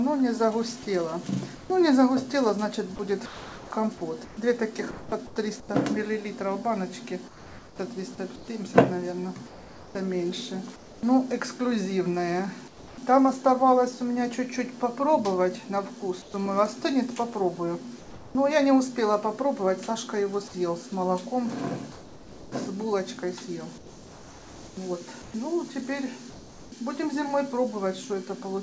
оно не загустело. Ну, не загустело, значит, будет компот. Две таких по 300 миллилитров баночки. Это 270, наверное, это меньше. Ну, эксклюзивная. Там оставалось у меня чуть-чуть попробовать на вкус. Думаю, а остынет, попробую. Но ну, я не успела попробовать. Сашка его съел с молоком, с булочкой съел. Вот. Ну, теперь будем зимой пробовать, что это получилось.